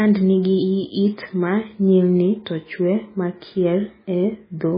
nigi yiit ma nyilni to chwe makier e dhok